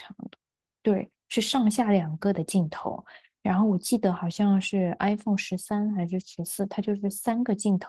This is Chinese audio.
长度，对，是上下两个的镜头。然后我记得好像是 iPhone 十三还是十四，它就是三个镜头，